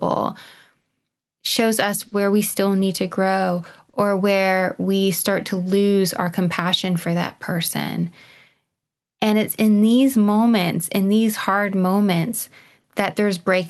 shows us where we still need to grow or where we start to lose our compassion for that person. And it's in these moments, in these hard moments, that there's